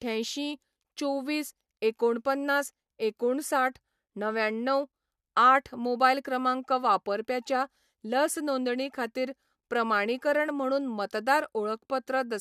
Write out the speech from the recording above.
अट्यांशी चोवीस एकोणपन्नास एकोणसाठ णव्याण्णव आठ मोबायल क्रमांक वापरप्याच्या लस नोंदणी खातीर प्रमाणीकरण म्हणून मतदार ओळखपत्र